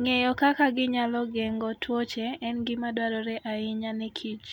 Ng'eyo kaka ginyalo geng'o tuoche en gima dwarore ahinya ne kich